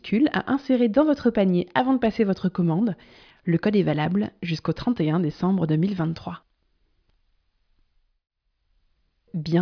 à insérer dans votre panier avant de passer votre commande. Le code est valable jusqu'au 31 décembre 2023